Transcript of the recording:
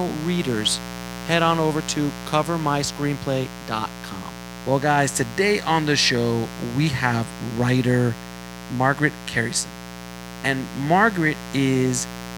readers, head on over to covermyscreenplay.com. Well, guys, today on the show, we have writer Margaret Kerrison. And Margaret is